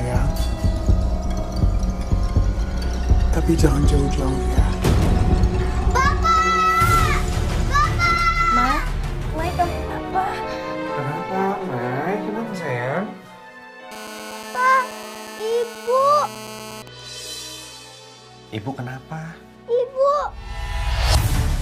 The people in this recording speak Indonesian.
tapi jangan jauh-jauh ya. Ibu kenapa? Ibu!